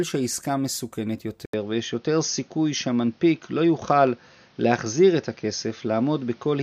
שהעסקה מסוכנת יותר ויש יותר סיכוי שהמנפיק לא יוכל להחזיר את הכסף, לעמוד בכל